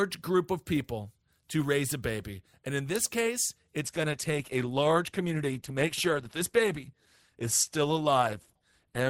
group of people to raise a baby. And in this case, it's going to take a large community to make sure that this baby is still alive